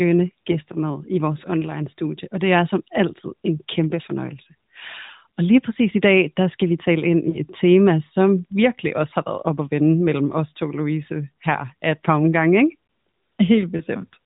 gæster med i vores online studie. Og det er som altid en kæmpe fornøjelse. Og lige præcis i dag, der skal vi tale ind et tema, som virkelig også har været op og vende mellem os to, Louise, her et par omgange, ikke? Helt bestemt.